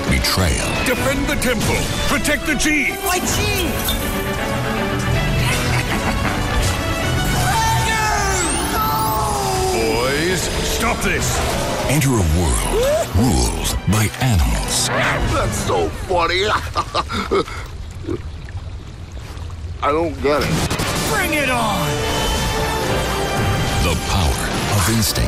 betrayal. Defend the temple. Protect the Chi. My Chi! Stop this! Enter a world ruled by animals. That's so funny. I don't get it. Bring it on! The power of instinct